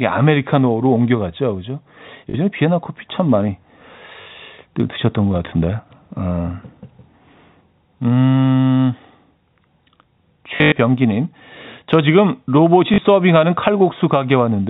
이게 아메리카노로 옮겨갔죠, 그죠? 예전에 비나 커피 참 많이 드셨던 것 같은데. 어. 음, 최병기님. 저 지금 로봇이 서빙하는 칼국수 가게 왔는데요.